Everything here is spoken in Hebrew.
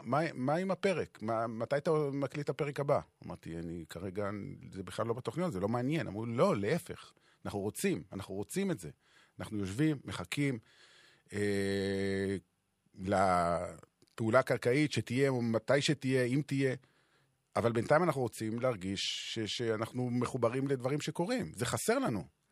מה, מה עם הפרק? מה, מתי אתה מקליט את הפרק הבא? אמרתי, אני כרגע, זה בכלל לא בתוכניות, זה לא מעניין. אמרו, לא, להפך, אנחנו רוצים, אנחנו רוצים את זה. אנחנו יושבים, מחכים אה, לפעולה הקרקעית שתהיה, או מתי שתהיה, אם תהיה. אבל בינתיים אנחנו רוצים להרגיש ש- שאנחנו מחוברים לדברים שקורים. זה חסר לנו.